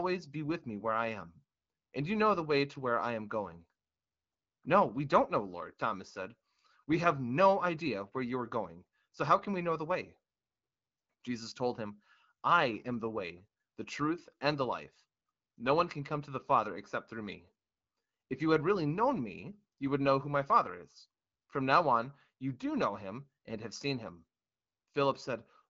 always be with me where I am. And you know the way to where I am going. No, we don't know, Lord, Thomas said. We have no idea where you are going, so how can we know the way? Jesus told him, I am the way, the truth, and the life. No one can come to the Father except through me. If you had really known me, you would know who my Father is. From now on, you do know him and have seen him. Philip said,